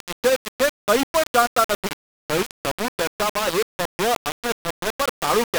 વિષય વિશે કંઈપણ જાણતા નથી', કહી સમુહ ચર્ચામાં એક સભ્ય અન્ય સભ્ય પર તાડુક્યા.